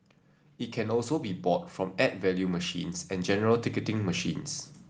it can also be bought from add value machines and general ticketing machines